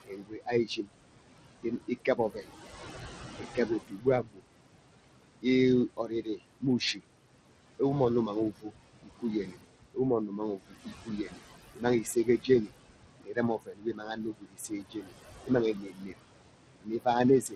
yen ikep oven ikep utuu gbua gbu ee oriri ikep ushi ewe mmono imang uvuu tk yeni ewe mmomo uvini ike yeni imong isee gee jeni uni immang ano gwood ise jeni inang inep inep mma ivaane zeen